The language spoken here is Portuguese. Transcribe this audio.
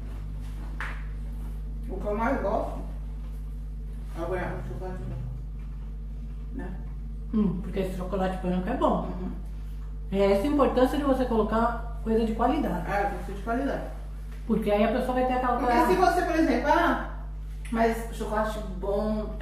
chocolate branco é bom. Uhum. É essa a importância de você colocar coisa de qualidade. Ah, coisa de qualidade. Porque aí a pessoa vai ter aquela Porque se você, por exemplo, ah, mas chocolate bom